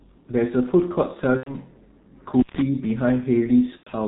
There IS A Food Court Selling Kulfi behind Hayley's